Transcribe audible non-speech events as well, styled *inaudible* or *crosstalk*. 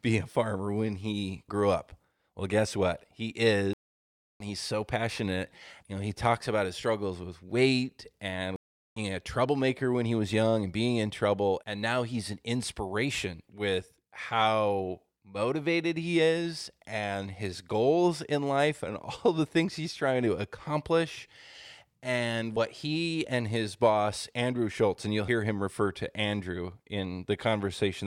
be a farmer when he grew up. Well, guess what? He is, he's so passionate. You know, he talks about his struggles with weight and being a troublemaker when he was young and being in trouble. And now he's an inspiration with how motivated he is and his goals in life and *laughs* all the things he's trying to accomplish and what he and his boss Andrew Schultz and you'll hear him refer to Andrew in the conversation